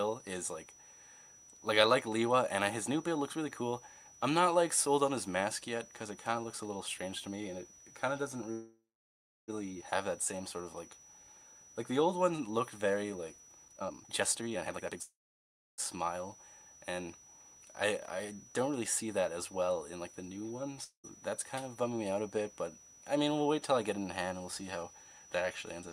is like like I like Lewa, and his new build looks really cool. I'm not like sold on his mask yet because it kind of looks a little strange to me, and it, kind of doesn't really have that same sort of like, like the old one looked very like, um, jestery and had like that big smile, and I I don't really see that as well in like the new one, that's kind of bumming me out a bit. But I mean, we'll wait till I get it in hand and we'll see how that actually ends up